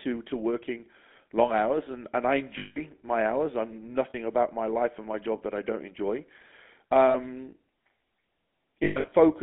to to working long hours, and and I enjoy my hours. I'm nothing about my life and my job that I don't enjoy. Um, you know, I'm focused